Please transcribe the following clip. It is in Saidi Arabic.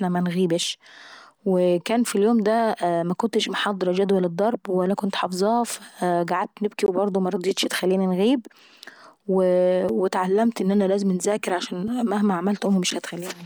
منغيبش. وكان في اليوم دا مكنتش محضرة جدول الضرب ومكنتش حافظه وقعدت نبكي وبرضه مرضيتش تخليني انغيب, واتعلمت ان انا لازم انذاكر لاني مهما عملت امي مش هتخليني انغيب.